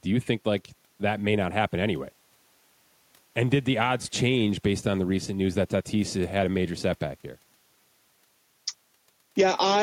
do you think like that may not happen anyway? And did the odds change based on the recent news that Tatis had a major setback here? Yeah,